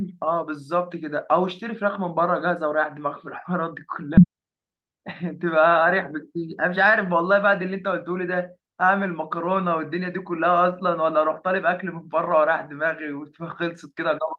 اه بالظبط كده او اشتري فراخ من بره جاهزه وريح دماغك من الحوارات دي كلها تبقى اريح بكتير انا مش عارف والله بعد اللي انت قلته لي ده اعمل مكرونه والدنيا دي كلها اصلا ولا اروح طالب اكل من بره وراح دماغي وخلصت كده جبر.